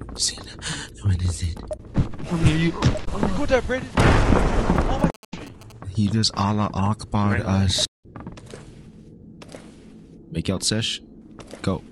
Sin, what is it? Come here, you? Oh, go there, Brandon. He does Allah Akbar us. Uh, Make out Sesh. Go.